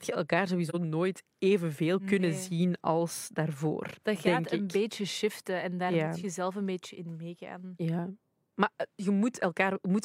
je elkaar sowieso nooit evenveel kunnen zien als daarvoor. Dat gaat een beetje shiften en daar moet je zelf een beetje in meegaan. Ja. Maar eh, je moet elkaar, moeten